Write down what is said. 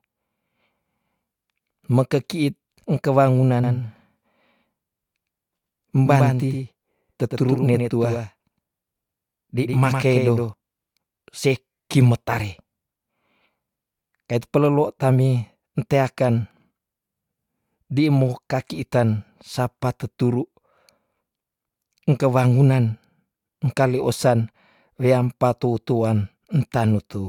mekekiit engke wangunan mbanti teturune tua ndei makei do seh kimo tare, etpaluluo tami ntei akan ndei mo kakitan sapa tuturu engka wangunan engka liosan wea mpatoutouan ntanutu.